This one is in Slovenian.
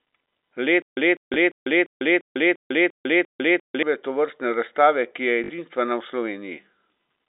Letos prve tovrstne razstave, ki je edinstvena v Sloveniji.